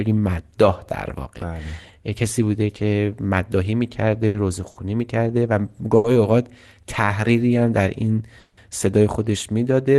بگیم مداح در واقع بله. کسی بوده که مدداهی میکرده روزخونی میکرده و گاهی اوقات تحریری هم در این صدای خودش میداده